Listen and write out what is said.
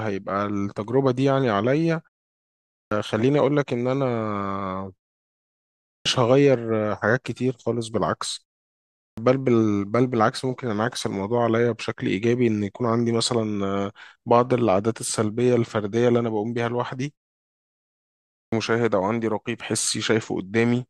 هيبقى التجربة دي يعني عليا خليني أقولك إن أنا مش هغير آه، حاجات كتير خالص بالعكس بل بال- بل بالعكس ممكن انعكس الموضوع عليا بشكل ايجابي ان يكون عندي مثلا آه، بعض العادات السلبيه الفرديه اللي انا بقوم بيها لوحدي مشاهد او عندي رقيب حسي شايفه قدامي